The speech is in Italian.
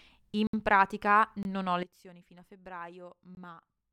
in pratica non ho lezioni fino a febbraio, ma